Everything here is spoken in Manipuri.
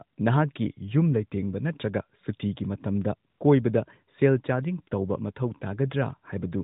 ꯅꯍꯥꯛꯀꯤ ꯌꯨꯝ ꯂꯩꯇꯦꯡꯕ ꯅꯠꯇ꯭ꯔꯒ ꯁꯨꯇꯤꯒꯤ ꯃꯇꯝꯗ ꯀꯣꯏꯕꯗ ꯁꯦꯜ ꯆꯥꯗꯤꯡ ꯇꯧꯕ ꯃꯊꯧ ꯇꯥꯒꯗ꯭ꯔ ꯍꯥꯏꯕꯗꯨ